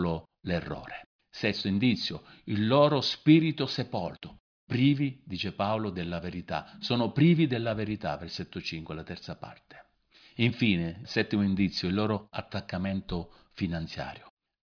l'errore. Sesto indizio, il loro spirito sepolto, privi, dice Paolo, della verità. Sono privi della verità, versetto 5, la terza parte. Infine, settimo indizio, il loro attaccamento finanziario.